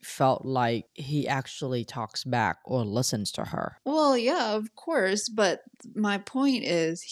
felt like he actually talks back or listens to her. Well, yeah, of course, but my point is